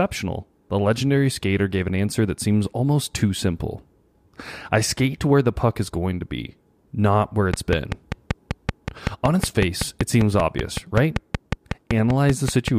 exceptional, the legendary skater gave an answer that seems almost too simple I skate to where the puck is going to be, not where it's been. On its face, it seems obvious, right? analyze the